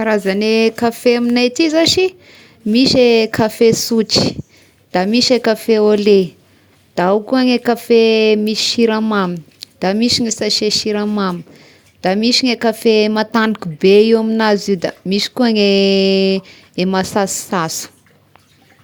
Karazagne kafe amignay aty za sy misy eh kafe sotry, da misy kafe au lait, da ao koa ny kafe misy siramamy, da misy ny sasià siramamy, da misy ny kafe matagniky be io amignazy io, da misy koa masasosaso.